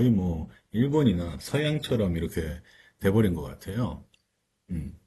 뭐, 일본이나 서양처럼 이렇게 돼버린 것 같아요. 음.